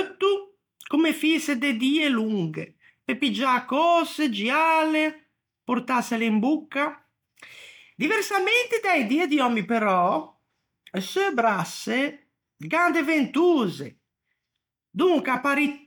eutto, comme fïse de die longhe, pe piggiâ cöse, giâle, portâsele in bocca. Diversamente da-e die di òmmi, però, e seu brasse gh'an de ventose, e donca à paritæ